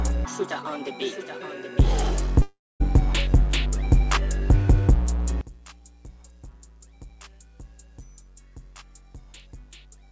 Shooter on the beat.